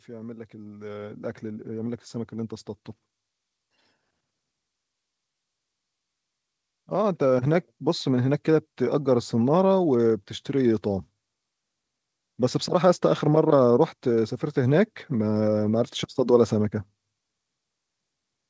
يعمل لك ال- الأكل ال- يعمل لك السمك اللي أنت اصطادته اه أنت هناك بص من هناك كده بتأجر الصنارة وبتشتري طعم بس بصراحة يا اسطى آخر مرة رحت سافرت هناك ما ما عرفتش اصطاد ولا سمكة